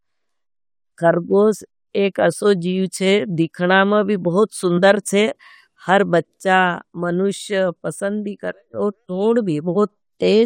करगोस एक अशो जीव छे, दिखना में भी बहुत सुन्दर छे। हर बच्चा मनुष्य पसंद भी कर रहे हैं और दोड़ भी बहुत तेज